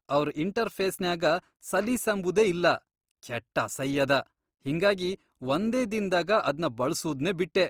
ಅವ್ರ್ ಇಂಟರ್ಫೇಸ್ನ್ಯಾಗ ಸಲೀಸಂಬದೇ ಇಲ್ಲಾ ಕೆಟ್ಟ ಅಸೈ ಅದ, ಹಿಂಗಾಗಿ ವಂದೇ ದಿನ್ದಾಗ ಅದ್ನ ಬಳ್ಸೂದ್ನೇ ಬಿಟ್ಟೆ.